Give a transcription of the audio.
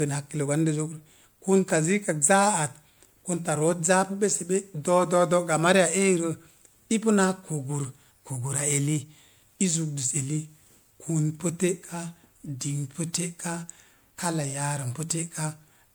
gən hakkilo gwandə zokrə. Kunta rikak zaa at kuntaa root zaa pu ɓeseɓe'. Do̱o̱ do̱o̱ do̱'gamariya eeirə ipu naa kogər, kogəra, eli i zukdus eli kunt pu te'ka, dingnt pu te'ka, kala yaarəm pu te'ka.